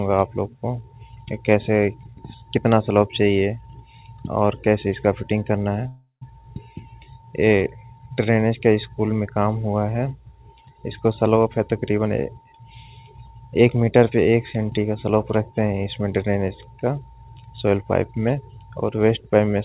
आप लोग को कैसे कितना स्लोप चाहिए और कैसे इसका फिटिंग करना है ये ड्रेनेज का स्कूल में काम हुआ है इसको स्लोप है तकरीबन एक मीटर पे एक सेंटी का स्लोप रखते हैं इसमें ड्रेनेज का सोयल पाइप में और वेस्ट पाइप में